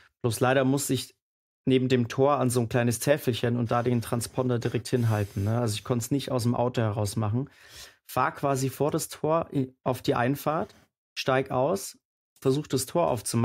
Bloß leider musste ich neben dem Tor an so ein kleines Täfelchen und da den Transponder direkt hinhalten. Ne? Also ich konnte es nicht aus dem Auto heraus machen. Fahr quasi vor das Tor äh, auf die Einfahrt, steig aus, versuch das Tor